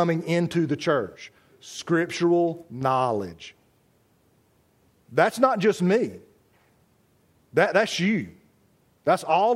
coming into the church? Scriptural knowledge. That's not just me. That, that's you. That's all